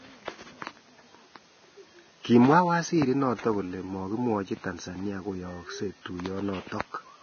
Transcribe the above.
Kamwa waziri notok kole mwakimwachi Tanzania koaksei tuyo notok